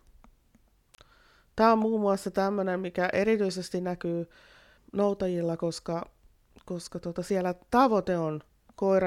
Tämä on muun muassa tämmöinen, mikä erityisesti näkyy noutajilla, koska, koska tota siellä tavoite on koira,